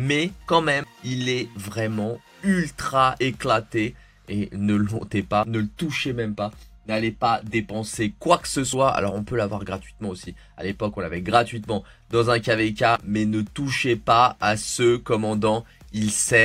Mais quand même, il est vraiment ultra éclaté. Et ne le montez pas, ne le touchez même pas. N'allez pas dépenser quoi que ce soit. Alors on peut l'avoir gratuitement aussi. À l'époque, on l'avait gratuitement dans un KVK. Mais ne touchez pas à ce commandant. Il sert